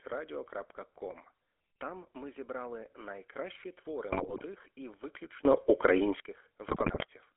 urbanspaceradio.com. Там ми зібрали найкращі твори молодих і виключно українських виконавців.